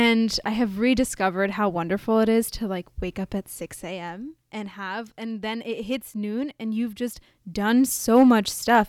And I have rediscovered how wonderful it is to like wake up at 6 a.m. and have, and then it hits noon and you've just done so much stuff.